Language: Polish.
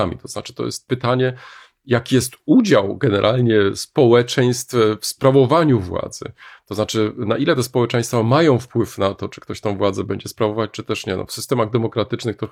To znaczy, to jest pytanie, jaki jest udział generalnie społeczeństw w sprawowaniu władzy. To znaczy, na ile te społeczeństwa mają wpływ na to, czy ktoś tą władzę będzie sprawować, czy też nie. No, w systemach demokratycznych to